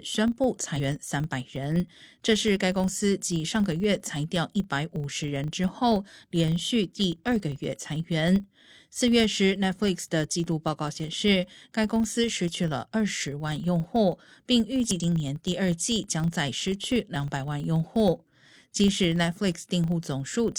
宣布裁员三百人。这是该公司继上个月裁掉一百五十人之后，连续第二个月裁员。四月时，Netflix 的季度报告显示，该公司失去了二十万用户，并预今年第二季将再失去两百万用户。即使 Netflix 订户总数